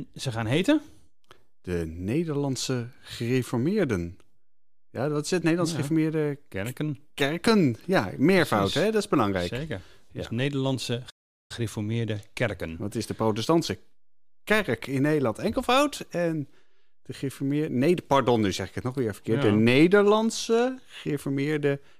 ze gaan heten? De Nederlandse gereformeerden. Ja, dat is het Nederlands ja. gereformeerde... Kerken. Kerken, ja, meervoud, hè? dat is belangrijk. Zeker. Dus Nederlandse gereformeerde kerken. Wat is de protestantse kerk in Nederland enkelvoud en de gereformeerde... Nee, pardon, nu zeg ik het nog weer verkeerd. De Nederlandse gereformeerde